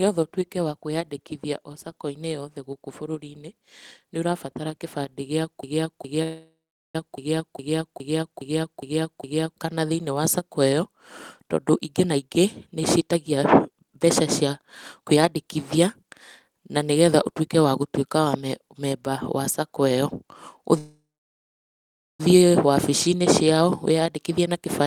Nĩgetha ũtũĩke wa kwĩyandĩkithia o sacco-inĩ o yothe gũkũ bũrũri-inĩ, nĩ ũrabatara gĩbandĩ gĩaku, kĩrendekana thĩinĩ wa sacco ĩyo, tondũ ingĩ na ingĩ nĩ ciĩtagia mbeca cia kũĩyandĩkithia, na nĩgetha ũtuĩke wa gũtuĩka member wa sacco ĩyo. Ũthiĩ wabici-inĩ ciao wiyadikĩthiĩ na gĩbandĩ